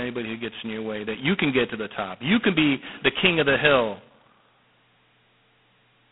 anybody who gets in your way, that you can get to the top. You can be the king of the hill.